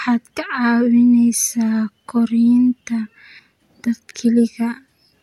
Waxaad ka caawinaysaa kordhinta dakhliga